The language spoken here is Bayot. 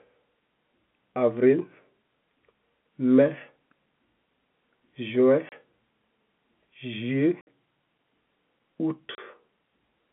avril, me, ĵuẽ, ĵúye, út,